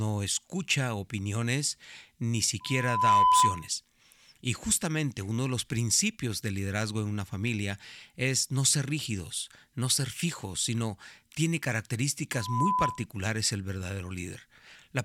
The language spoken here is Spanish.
no escucha opiniones, ni siquiera da opciones. Y justamente uno de los principios del liderazgo en una familia es no ser rígidos, no ser fijos, sino tiene características muy particulares el verdadero líder. La